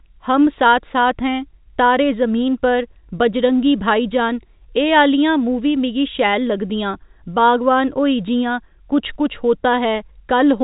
हम साथ साथ हैं, तारे जमीन पर, बजरंगी भाईजान एह् आह्‌लियां मूवी मिगी शैल लगदियां बागवान होई जि'यां कुछ कुछ होता है, कल